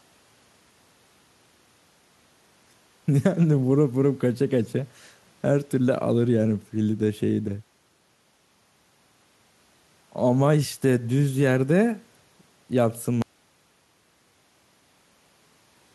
Yani vurup vurup kaça kaça her türlü alır yani fili de şeyi de. Ama işte düz yerde yapsın